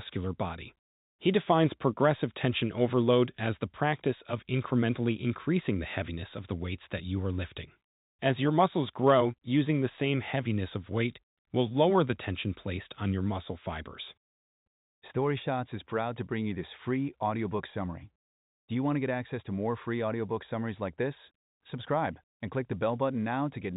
muscular body. He defines progressive tension overload as the practice of incrementally increasing the heaviness of the weights that you are lifting. As your muscles grow, using the same heaviness of weight will lower the tension placed on your muscle fibers. Story Shots is proud to bring you this free audiobook summary. Do you want to get access to more free audiobook summaries like this? Subscribe and click the bell button now to get